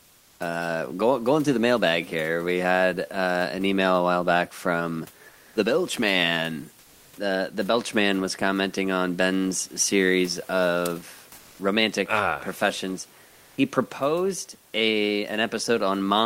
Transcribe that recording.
uh, going through the mailbag here, we had uh, an email a while back from the Belch Man. The the Belch Man was commenting on Ben's series of romantic uh. professions he proposed a an episode on